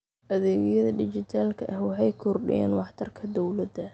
Adeegyada dijitaalka ah waxay kordhiyaan waxtarka dawladda.